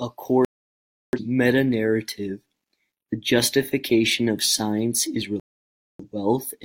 According metanarrative, the justification of science is wealth